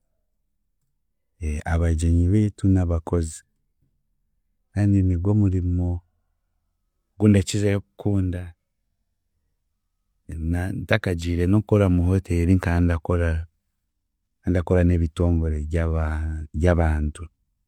abagyenyi biitu n'abakozi kandi nigwe murimo gundakirayo kukunda, na ntakagiire n'okukora mu hotel nka ndakora, nkandakora n'ebitore by'aba- by'abantu